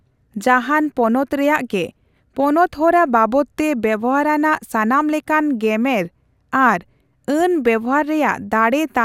ᱡᱟᱦᱟᱱ ᱯᱚᱱᱚᱛ ᱨᱮᱭᱟᱜ ᱜᱮ ᱯᱚᱱᱚᱛᱦᱚᱨᱟ ᱵᱟᱵᱚᱛᱼᱛᱮ ᱵᱮᱣᱦᱟᱨᱟᱱᱟᱜ ᱥᱟᱱᱟᱢᱞᱮᱠᱟᱱ ᱜᱮᱢᱮᱨ ᱟᱨ ᱟᱹᱱ ᱵᱮᱣᱦᱟᱨ ᱨᱮᱭᱟᱜ ᱫᱟᱲᱮ